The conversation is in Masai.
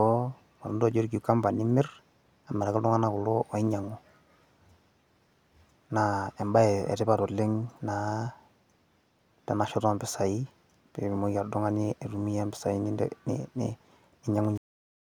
tokitin ooji olkukamba nimir, amiraki iltunganak ooinyiang'u. naa ebae etipat oleng tenashoto oo mpisai nidim oltungani anoto mpisai